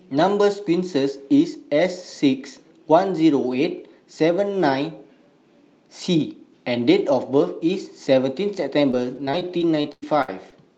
Number sequence IS S six one Zero eight seven five nine C and Date of birth IS seventeen September nineteen fifty nine